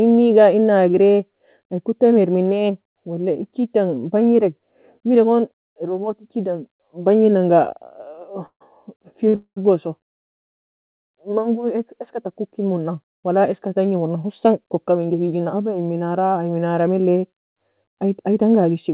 emiga ena agraie aye kuta mir minaie walla echi dan bangirae? Wida gon robot echi dan bange nan ga firgo so mango eska taka oker mona wala eska tange mona hosan koka mengiena aba en minara aye minar maily eyie tanga ag esigu